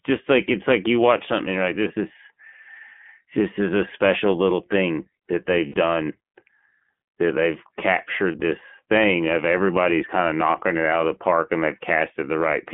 just like it's like you watch something you're like this is this is a special little thing that they've done that they've captured this thing of everybody's kind of knocking it out of the park and they've casted the right